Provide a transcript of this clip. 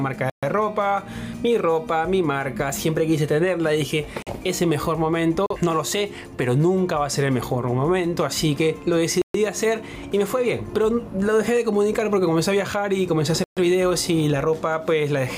marca de ropa, mi ropa, mi marca, siempre quise tenerla, dije, ese mejor momento, no lo sé, pero nunca va a ser el mejor momento, así que lo decidí hacer y me fue bien, pero lo dejé de comunicar porque comencé a viajar y comencé a hacer videos y la ropa pues la dejé